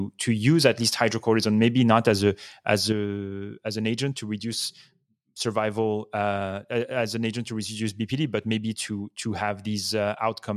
to use at least hydrocortisone, maybe not as a as a as an agent to reduce survival uh, as an agent to reduce BPD, but maybe to to have these uh, outcomes